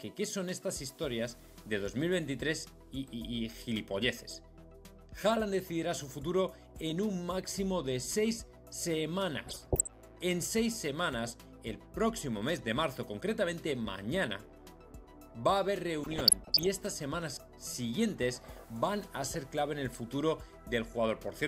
que qué son estas historias de 2023 y, y gilipolleces. Haaland decidirá su futuro en un máximo de 6 semanas. En seis semanas el próximo mes de marzo, concretamente mañana, va a haber reunión y estas semanas siguientes van a ser clave en el futuro del jugador. Por